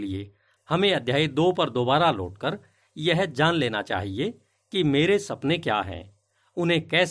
लिए हमें अध्याय दो पर दोबारा लौटकर यह जान लेना चाहिए कि मेरे सपने क्या हैं उन्हें कैसे